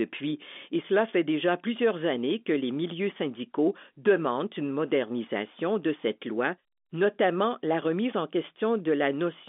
depuis, et cela fait déjà plusieurs années que les milieux syndicaux demandent une modernisation de cette loi, notamment la remise en question de la notion